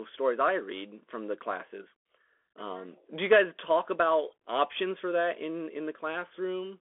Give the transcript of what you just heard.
stories I read from the classes. Um, do you guys talk about options for that in in the classroom,